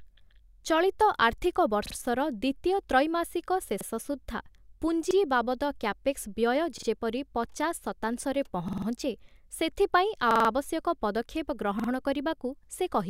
ଚଳିତ ଆର୍ଥିକ ବର୍ଷର ଦ୍ୱିତୀୟ ତ୍ରୈମାସିକ ଶେଷସୁଦ୍ଧା ପୁଞ୍ଜି ବାବଦ କ୍ୟାପେକ୍ସ ବ୍ୟୟ ଯେପରି ପଚାଶ ଶତାଂଶରେ ପହଞ୍ଚେ, ସେଥିପାଇଁ ଆବଶ୍ୟକ ପଦକ୍ଷେପ ଗ୍ରହଣ କରିବାକୁ ସେ